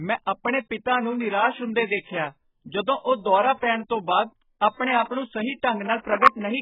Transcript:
ਮੈਂ ਆਪਣੇ ਪਿਤਾ ਨੂੰ ਨਿਰਾਸ਼ ਹੁੰਦੇ ਦੇਖਿਆ ਜਦੋਂ ਉਹ ਦੌਰਾ ਪੈਣ ਤੋਂ ਬਾਅਦ ਆਪਣੇ ਆਪ ਨੂੰ ਸਹੀ ਢੰਗ ਨਾਲ ਪ੍ਰਗਟ ਨਹੀਂ